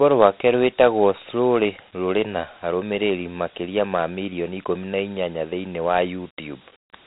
rwake rwĩtagwo Slowly rũrĩ na arũmĩrĩri makĩria ma milioni 18 thĩinĩ wa YouTube.